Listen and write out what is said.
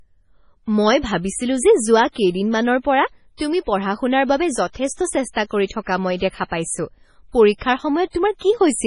মই ভাবিছিলো যে যোৱা কেইদিনমানৰ পৰা তুমি পঢ়া শুনাৰ বাবে যথেষ্ট চেষ্টা কৰি থকা মই দেখা পাইছোঁ। পৰীক্ষাৰ সময়ত তোমাৰ কি হৈছিল?